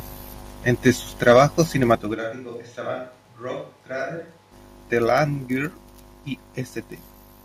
Entre sus trabajos cinematográficos están "Rogue Trader", "The Land Girls", "St.